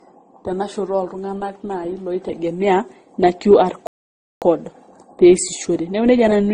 tena shoto ooltung'anak naai loitegemea ina QR code peesihore neku nejia naai nanu